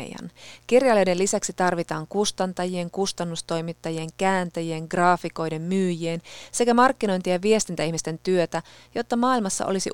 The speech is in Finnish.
Kirjailijoiden lisäksi tarvitaan kustantajien, kustannustoimittajien, kääntäjien, graafikoiden, myyjien sekä markkinointi- ja viestintäihmisten työtä, jotta maailmassa olisi